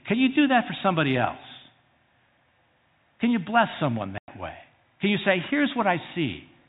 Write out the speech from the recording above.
Can you do that for somebody else? Can you bless someone that way? Can you say, here's what I see